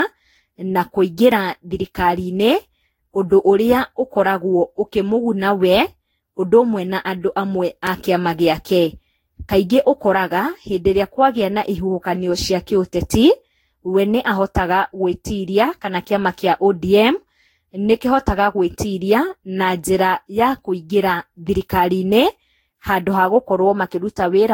na kũingĩra thirikari -inĩ ũndũ ũrĩa ũkoragwo ũkĩmũguna wee ũndũmwe na andũ amwe akĩama gĩake. Kaingĩ ũkoraga hĩndĩrĩa kwagĩa na ihuhĩkanio cia kĩũteti we nĩahotaga gwĩtiria kana kĩama kĩa ODM nĩkĩhotaga gwĩtiria na njĩra ya kũingĩra thirikari -inĩ handũ hagũkorwo makĩruta wĩra